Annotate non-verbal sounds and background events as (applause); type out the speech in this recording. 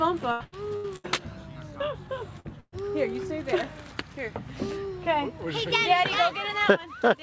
bumper. Here, you stay there. Here. Okay. Hey, Daddy, Daddy go get in that (laughs) one.